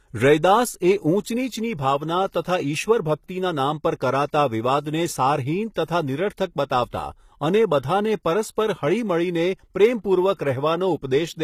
રૈદાસ એ ઊંચ નીચની ભાવના તથા ઈશ્વર ભક્તિના નામ પર કરાતા વિવાદને સારહીન તથા નિરર્થક બતાવતા અને બધાને પરસ્પર હળીમળીને પ્રેમપૂર્વક રહેવાનો ઉપદેશ